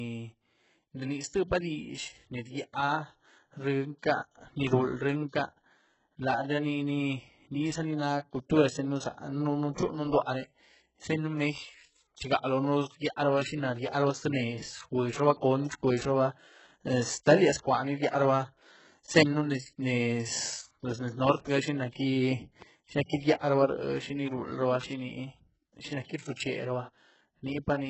ni rníé ztyiepa dizh, no rgyá ryíenyc, ni ruúl ryíényca, lara nini, nizani ni ná cultura xtenën zá danënú chunu ndua re, rzenynu mejy rchigá loóhën rgyiáraba, xina rgyáraba zté nez, rcuizhraba conch rcuizhraba, ztaliaz cwua ni rgyáraba, zenyën nez-nez nez-nez nort'ga xinac'gi-xinac'gi rgyáraba ryé, xina gí ruúlraba, xini, xinac'gi rzucheraba nipani